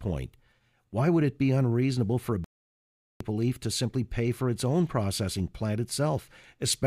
point. Why would it be unreasonable for a Maple Leaf to simply pay for its own processing plant itself,